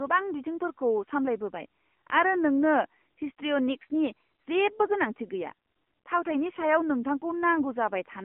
गोबां बिथिंफोरखौ सामलायबोबाय आरो नोंनो हिस्ट्रिय'निक्सनि जेबो गोनांथि गैया। फावथाइनि सायाव नोंथांखौ नांगौ जाबाय